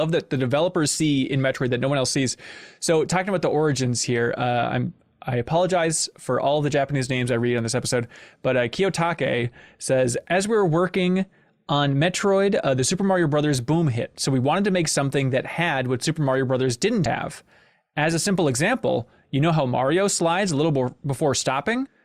that the developers see in Metroid that no one else sees. So talking about the origins here, uh, I'm I apologize for all the Japanese names I read on this episode, but uh, Kiyotake says as we were working on Metroid, uh, the Super Mario Brothers boom hit, so we wanted to make something that had what Super Mario Brothers didn't have. As a simple example, you know how Mario slides a little before stopping?